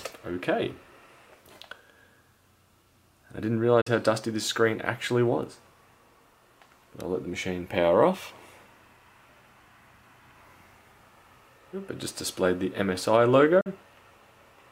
Okay. I didn't realize how dusty this screen actually was. But I'll let the machine power off. it just displayed the MSI logo.